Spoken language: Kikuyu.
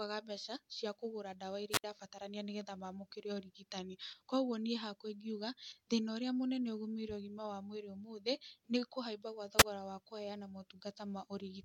kwaga mbeca cia kũgũra ndawa iria irabatarania, nĩgetha mamũkĩre ũrigitani, kogwo niĩ hakwa ingiuga, thĩna ũrĩa mũnene ũgũmĩire ũgima wa mwĩrĩ ũmũthĩ nĩ kũhaimba gwa thogora wa kũheana ũtũngata wa ũrigitani.